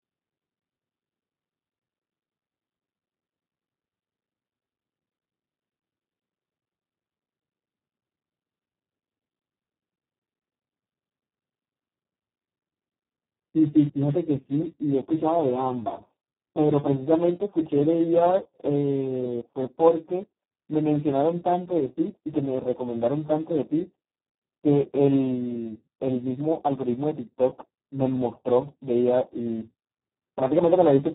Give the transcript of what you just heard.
Sí, sí, fíjate que sí, y he escuchado de ambas, pero precisamente escuché de ER eh, fue porque me mencionaron tanto de Pit y que me recomendaron tanto de Pit que el, el mismo algoritmo de TikTok me mostró de ER Prácticamente me lo he visto